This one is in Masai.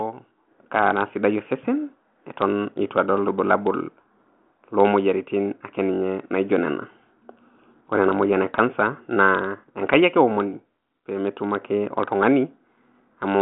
kaara sidai osesen eton itu adol irbulabul loo moyaritin ake ninye naijo nena. Kore ena moyian e kansa naa enkai ake eomoni peemetum ake oltung'ani amu